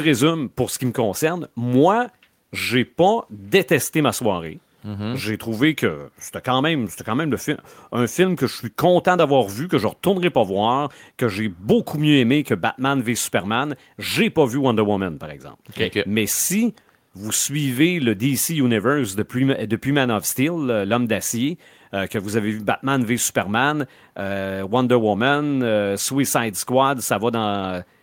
résume pour ce qui me concerne, moi, j'ai pas détesté ma soirée. Mhm. J'ai trouvé que c'était quand même, quand même un film que je suis content d'avoir vu, que je retournerai pas voir, que j'ai beaucoup mieux aimé que Batman v Superman. J'ai pas vu Wonder Woman, par exemple. Mais si vous suivez le DC Universe depuis, depuis Man of Steel, euh, l'homme d'acier, euh, que vous avez vu Batman v Superman, euh, Wonder Woman, Suicide Squad, ça va dans